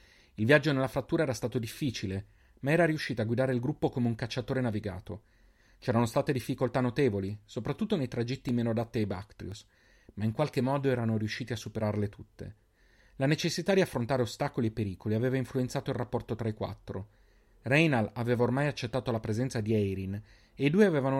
Il viaggio nella frattura era stato difficile, ma era riuscita a guidare il gruppo come un cacciatore navigato. C'erano state difficoltà notevoli, soprattutto nei tragitti meno adatti ai Bactrios, ma in qualche modo erano riusciti a superarle tutte. La necessità di affrontare ostacoli e pericoli aveva influenzato il rapporto tra i quattro. Reinal aveva ormai accettato la presenza di Eirin e i due avevano